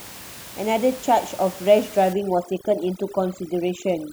another charge of rash driving was taken into consideration